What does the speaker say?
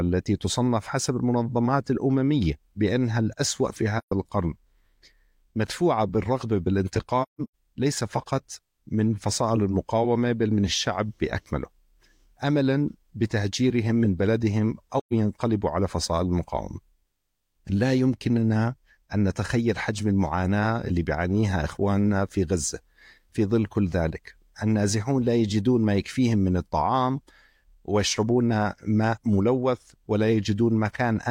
التي تصنف حسب المنظمات الأممية بأنها الأسوأ في هذا القرن مدفوعة بالرغبة بالانتقام ليس فقط من فصائل المقاومة بل من الشعب بأكمله أملا بتهجيرهم من بلدهم ينقلبوا على فصائل المقاومة لا يمكننا أن نتخيل حجم المعاناة اللي بيعانيها إخواننا في غزة في ظل كل ذلك النازحون لا يجدون ما يكفيهم من الطعام ويشربون ماء ملوث ولا يجدون مكان